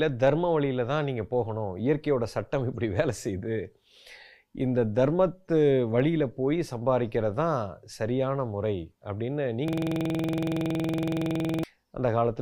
தர்ம வழியில் தான் நீங்கள் போகணும் இயற்கையோட சட்டம் இப்படி வேலை செய்யுது இந்த தர்மத்து வழியில் போய் சம்பாதிக்கிறது தான் சரியான முறை அப்படின்னு நீங்கள் அந்த காலத்தில்